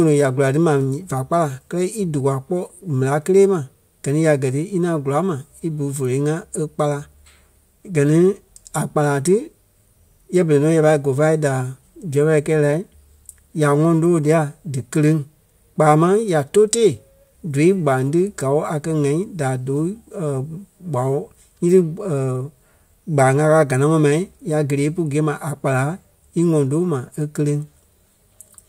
kpono ya kula ti ma va kpala kɛ́lɛ í dûa kpɔ́ méla kelee ma. Gɛ ni ya gɛ́ ti í ŋaŋ gula mai í bu vóloi ŋa e kpala. Gɛ ni a kpala ti yɛ berei nɔ ya pâi gɔfa da zepɛ kɛ̀i la, ya ŋɔŋ tòo dia díkereŋ kpaa máŋ ya tóu tèe dóu gbaŋ ti kao a kɛ̀ ŋ̀ɛi da dòu kpao nyíti gbaŋ a kɛ̀ a ganaŋɔɔ ma, ya gelee pú gîe ma a kpala í ŋɔŋ too ma e kéreŋ.